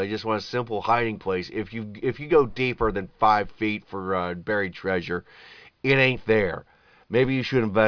They just want a simple hiding place. If you if you go deeper than five feet for uh, buried treasure, it ain't there. Maybe you should invest